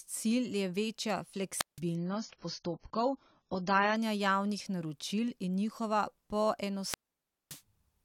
cilj je večja fleksibilnost postopkov oddajanja javnih naročil in njihova poenostavitev.